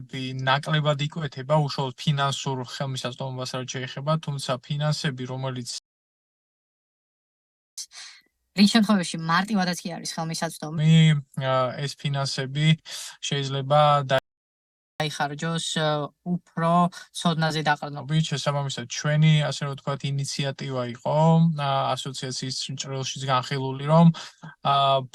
ნაკლებად იკვეთება უშუალოდ ფინანსურ ხელმისაწვდომობას რაც შეეხება, თუმცა ფინანსები, რომელიც რიგ შემთხვევაში მარტივადაც კი არის ხელმისაწვდომი, ეს ფინანსები შეიძლება დაიხარჯოს უფრო ცოდნაზე დაყრდნობით, შესაბამისად ჩვენი ასე რომ ვთქვათ ინიციატივა იყო ასოციაციის წრილშიც განხილული, რომ